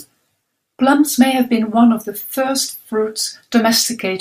Plums may have been one of the first fruits domesticated